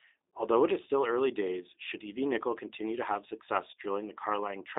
Although it is still early days, should EV Nickel continue to have success drilling the Carlang